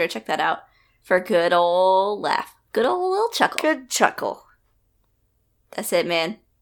to check that out for good old laugh. Good old little chuckle. Good chuckle. That's it, man.